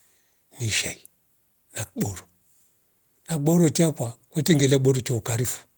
nishei nakboru nakboru chakwa kwete ngila boru cha ukarifu